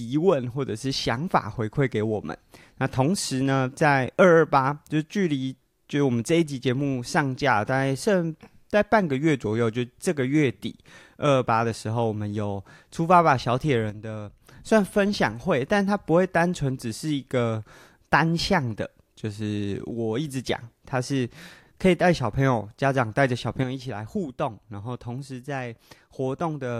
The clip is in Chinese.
问或者是想法回馈给我们。那同时呢，在二二八，就是距离就我们这一集节目上架，大概剩。在半个月左右，就这个月底二二八的时候，我们有出发吧小铁人的，算分享会，但它不会单纯只是一个单向的，就是我一直讲，它是可以带小朋友家长带着小朋友一起来互动，然后同时在活动的